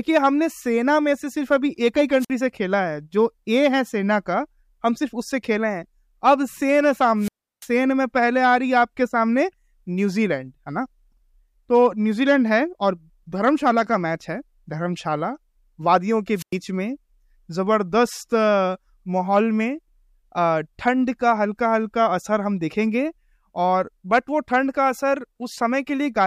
देखिए हमने सेना में से सिर्फ अभी एक ही कंट्री से खेला है जो ए है सेना का हम सिर्फ उससे खेले हैं अब सेन सामने सेन में पहले आ रही है आपके सामने न्यूजीलैंड है ना तो न्यूजीलैंड है और धर्मशाला का मैच है धर्मशाला वादियों के बीच में ज़बरदस्त माहौल में ठंड का हल्का हल्का असर हम देखेंगे और बट वो ठंड का असर उस समय के लिए गायब